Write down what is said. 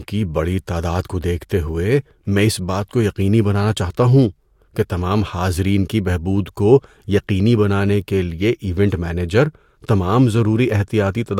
کی بڑی تعداد کو دیکھتے ہوئے، میں اس بات کو یقینی بنانا چاہتا ہوں کہ تمام حاضرین کی بہبود کو یقینی بنانے کے لیے ایونٹ مینیجر تمام ضروری احتیاطی